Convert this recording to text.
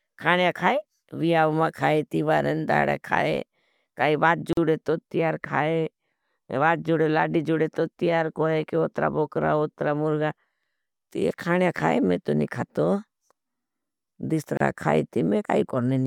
खाणया खाए, वियाव मा खाए, ती बारें दारे खाए, काई वाद जुड़े तो ती आर खाए, वाद जुड़े लाड़ी जुड़े तो ती आर कोहे, के उत्रा बुक्रा, उत्रा मुर्गा, ती खाणया खाए, मैं तो नी खातो, दिशरा खाए थी, मैं काई करने नी